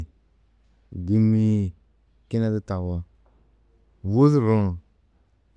gûmiĩ, kinedu tawo. Wûdur nuũ